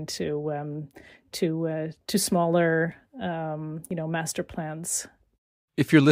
to um, to uh, to smaller, um, you know, master plans if you're